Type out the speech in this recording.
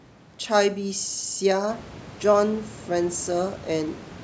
Cai Bixia John Fraser and